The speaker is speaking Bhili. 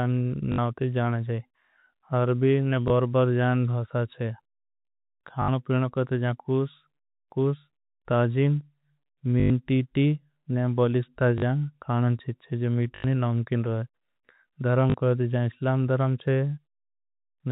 नाव ते जान जाई ने बर्बर जान। भासा छे जान couscous tagine minty tea ने बलिषता जान खानन। चिच चे जो मीटे ने नमकिन रहे का जान इस्लाम धरम छे